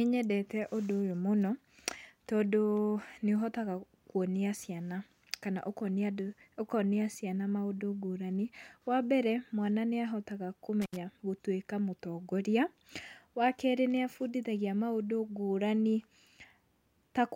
Nĩnyendete ũndũ ũyũ mũno tondũ nĩũhotaga kuonia ciana kana ũkonia andũ ũkonia ciana maũndũ ngũrani. Wambere mwana nĩahotaga kũmenya gũtuĩka mũtongoria. Wakerĩ nĩabundithagia maũndũ ngũrani ta